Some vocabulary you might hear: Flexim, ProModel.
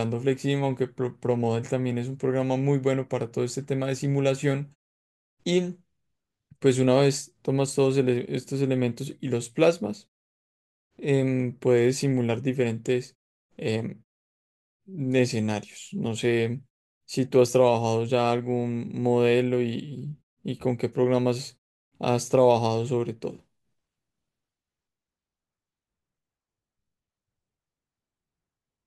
Flexim, aunque Pro- ProModel también es un programa muy bueno para todo este tema de simulación. Y pues una vez tomas todos ele- estos elementos y los plasmas, em, puedes simular diferentes em, de escenarios. No sé si tú has trabajado ya algún modelo y, y con qué programas has trabajado sobre todo.